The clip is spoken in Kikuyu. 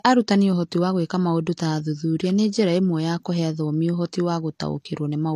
arutani ũhoti wa gwĩka maũndũ ta athuthuria nĩ njĩra ĩmwe ya kũhe athomi ũhoti wa gũtaũkĩrũo nĩ